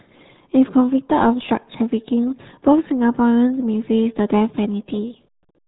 if convicted of drug trafficking both Singaporeans may face the death penalty